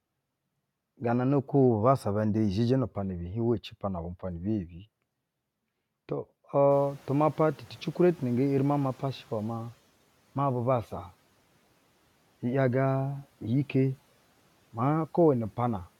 Ganana kuↄ bubassa ban da-iyi zhiji nu upiana bihiↄ uwa ci upiana bu-umpwa ni bɛ-iyebii? To, u tumapa tikikure tuna nge eri ma mapo shɛ iwɛ maa, maa bubassa ‘yage iyi-ike maa kwo weni piana